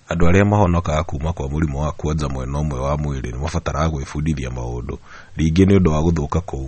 Andũ aria mahonokaga kuma kwa mũrimũ wa kwoja mwena umwe wa mwĩrĩ nĩ mabataraga gwĩbudithia maũndũ rĩngĩ nĩũndũ wa gũthũka kũu.